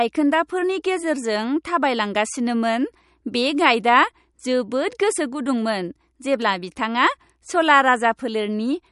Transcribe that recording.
बायखोन्दाफोरनि गेजेरजों थाबायलांगासिनोमोन, बे गाइडआ जोबोद गोसो गुदुंमोन जेब्ला बिथाङा च'ला राजफोलेरनि